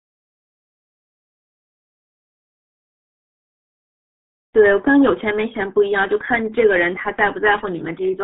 对，跟有钱没钱不一样，就看这个人他在不在乎你们这一